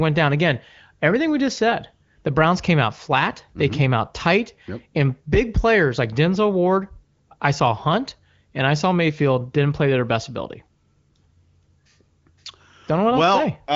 went down. Again, everything we just said. The Browns came out flat. They mm-hmm. came out tight. Yep. And big players like Denzel Ward, I saw Hunt, and I saw Mayfield didn't play their best ability. Don't know what well, else to say.